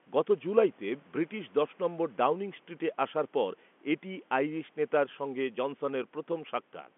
গত জুলাইতে ব্রিটিশ দশ নম্বর ডাউনিং স্ট্রিটে আসার পর এটিই আইরিশ নেতার সঙ্গে জনসনের প্রথম সাক্ষাৎ